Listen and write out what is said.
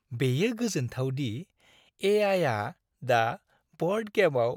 बेयो गोजोनथाव दि ए.आइ.आ दा ब'र्ड गेमआव